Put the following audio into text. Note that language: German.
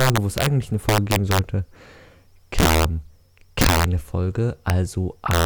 Tage, wo es eigentlich eine Folge geben sollte, kam keine Folge, also